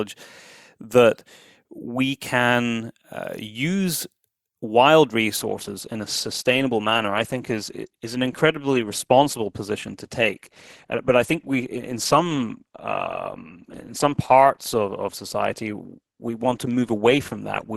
that we can uh, use wild resources in a sustainable manner, I think is is an incredibly responsible position to take. Uh, but I think we, in some um, in some parts of, of society, we want to move away from that, we,